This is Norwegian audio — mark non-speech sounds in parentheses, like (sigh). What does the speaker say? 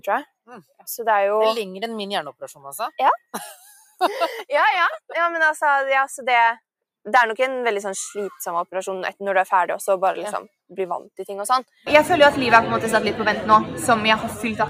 tror jeg. Mm. Så det er jo Det er lenger enn min hjerneoperasjon, altså? Ja. (laughs) ja, ja. ja men altså, ja, så det det er nok en veldig sånn slitsom operasjon når du er ferdig også, bare liksom ja. bli vant til ting og sånn. Jeg føler jo at livet er på en måte satt litt på vent nå, som jeg har fylt